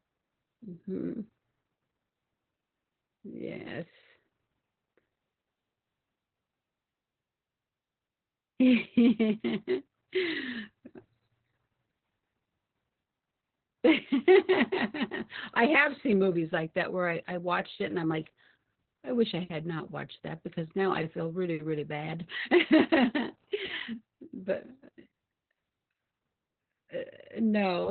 hmm Yes. I have seen movies like that where I, I watched it and I'm like, I wish I had not watched that because now I feel really, really bad. But uh, no,